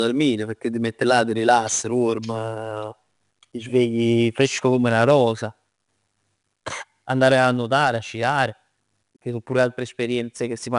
dormire pecchè t' miett là, ti rilassi ruorm, ti svegli fresco come una rosa. Andare a nuotare, a sciare, che so pure altre esperienze che si